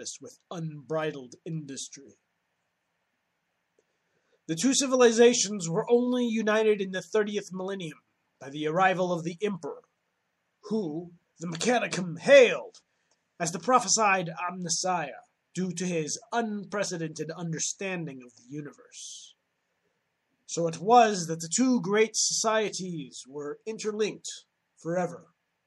with unbridled industry. The two civilizations were only united in the 30th millennium by the arrival of the Emperor, who the Mechanicum hailed as the prophesied Omnissiah due to his unprecedented understanding of the universe. So it was that the two great societies were interlinked forever.